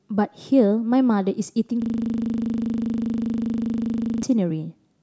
but here my mother is eating scenery